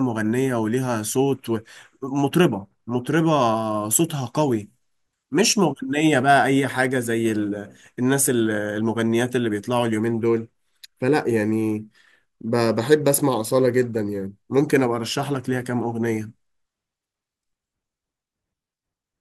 مغنية وليها صوت و... مطربة مطربة صوتها قوي مش مغنية بقى أي حاجة زي ال... الناس ال- المغنيات اللي بيطلعوا اليومين دول فلا يعني ب... بحب أسمع أصالة جدا يعني ممكن أبقى أرشح لك ليها كام أغنية